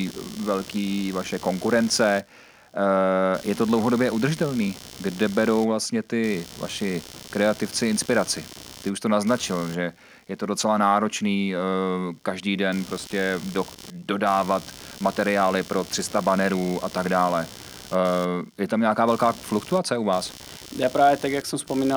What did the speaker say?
velký vaše konkurence. Uh, Eh, je to dlouhodobě udržitelný? Kde berou vlastně ty vaši kreativci inspiraci? Ty už to naznačil, že je to docela náročný eh, každý den prostě do, dodávat materiály pro 300 banerů a tak dále. Eh, je tam nějaká velká fluktuace u vás? Já právě tak, jak jsem vzpomínal,